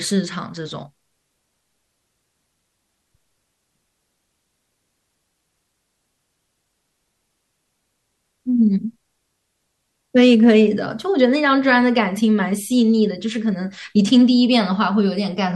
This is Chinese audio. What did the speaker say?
市场这种。嗯，可以可以的，就我觉得那张专辑的感情蛮细腻的，就是可能你听第一遍的话会有点 get